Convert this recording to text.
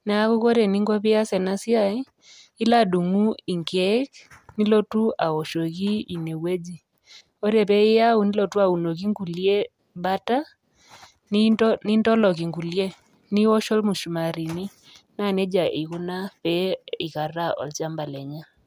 Neeku kore eninko piiyas ena siai ilo adung'u inkeek nilotu awoshoki inewueji. Ore pee iyau nilotu aunoki nkulie bata ninto nintolok nkulie niwosh ormushumarini. Naa neija ikuna pee ikaraa olchamba lenye.